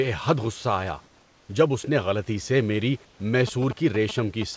بے حد غصہ آیا جب اس نے غلطی سے میری میسور کی ریشم کی